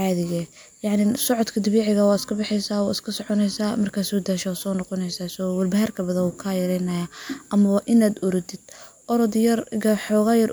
caadigeeya, yacni socodka dabiiciga waa iska bixisa oo iska soconeysa markaan soo daasho soo noqoneysa. So walbaheyn badan uu ka yeeraa inay ama inaad urudid urud yar iga xoogga yar